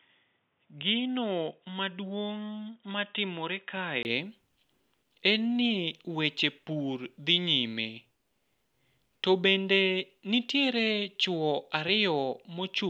Gino maduong' matimore kae en ni weche pur dhi nyime, to bende nitiere chuwo ariyo mochung'